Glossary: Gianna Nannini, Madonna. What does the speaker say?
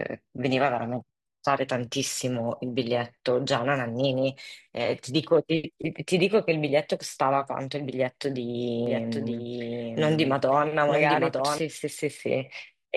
veniva veramente a costare tantissimo il biglietto Gianna Nannini. Eh, ti dico, ti- ti- ti dico che il biglietto costava quanto? Il biglietto di, mm, non di Madonna, magari, per- sì, sì, sì, sì. E